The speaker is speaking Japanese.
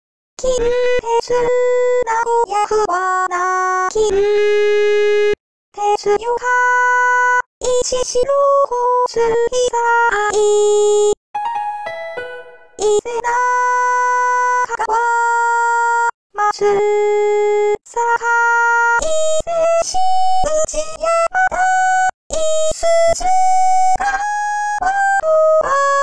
近鉄名古屋くはなき鉄よか一白こすりた伊勢中川松坂伊勢市内山田伊勢塚和